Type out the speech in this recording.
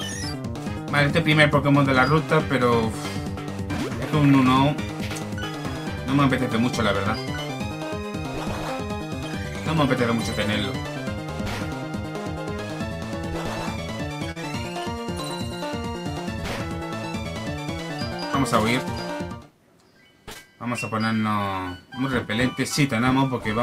Vale, este primer Pokémon de la ruta, pero... Es un 1 No me apetece mucho, la verdad. No me apetece mucho tenerlo. Vamos a huir. Vamos a ponernos Un repelente. Sí, tenemos, porque